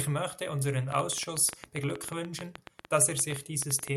Ich möchte unseren Ausschuss beglückwünschen, dass er sich dieses Themas